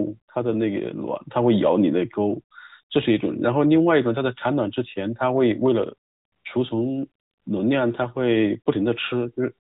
它的那个卵，它会咬你的钩，这是一种。然后另外一种，它在产卵之前，它会为了储存能量，它会不停的吃，就是